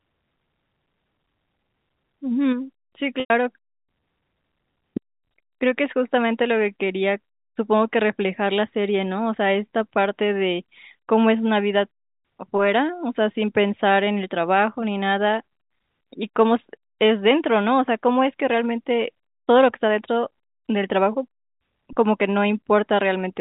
Ujú. Sí, claro. Creo que es justamente lo que quería, supongo que reflejar la serie, ¿no? O sea, esta parte de cómo es una vida afuera, o sea, sin pensar en el trabajo ni nada, y cómo es es dentro, ¿no? O sea, cómo es que realmente todo lo que está dentro del trabajo como que no importa realmente,